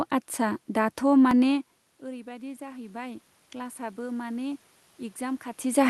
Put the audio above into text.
आच्छा दाथ' माने ओरैबादि जाहैबाय क्लासाबो माने इखजाम खाथि